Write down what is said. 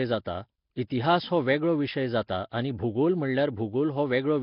जाता, इतिहास हो वेगळो विशय जाता आनी भुगोल म्हणल्यार भुगोल हो वेगळो